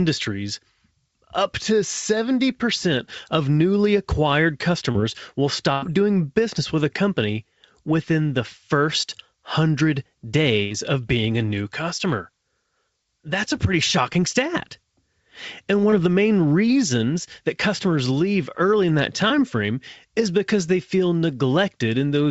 industries, up to 70% of newly acquired customers will stop doing business with a company within the first 100 days of being a new customer. That's a pretty shocking stat. And one of the main reasons that customers leave early in that time frame is because they feel neglected in those